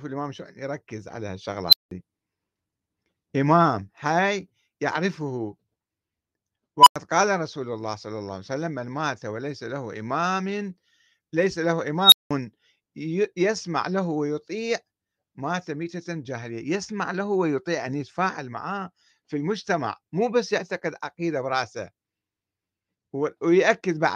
الإمام شو يعني يركز على هالشغلة هذه إمام حي يعرفه وقد قال رسول الله صلى الله عليه وسلم من مات وليس له إمام ليس له إمام يسمع له ويطيع مات ميتة جاهلية يسمع له ويطيع أن يتفاعل معاه في المجتمع مو بس يعتقد عقيدة براسه ويأكد بعد